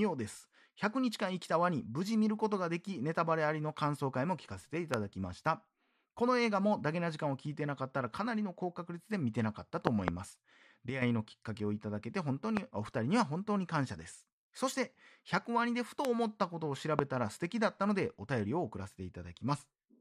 オです。100日間生きたワニ、無事見ることができ、ネタバレありの感想会も聞かせていただきました。この映画もダゲな時間を聞いてなかったらかなりの高確率で見てなかったと思います。出会いのきっかけをいただけて本当に、お二人には本当に感謝です。そして、100ワニでふと思ったことを調べたら素敵だったのでお便りを送らせていただきます。